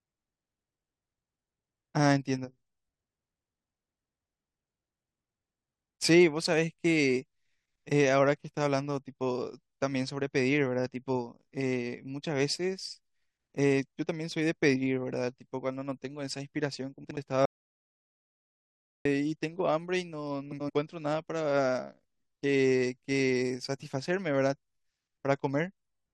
Ah, entiendo. Sí, vos sabés que... Eh, ahora que está hablando, tipo, también sobre pedir, ¿verdad? Tipo, eh, muchas veces eh, yo también soy de pedir, ¿verdad? Tipo, cuando no tengo esa inspiración, como te estaba y tengo hambre y no, no encuentro nada para que, que satisfacerme, ¿verdad? Para comer,